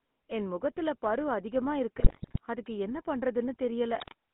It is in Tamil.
என் முகத்துல பரு அதிகமா இருக்கு, அதுக்கு என்ன பண்றதுன்னு தெரியல.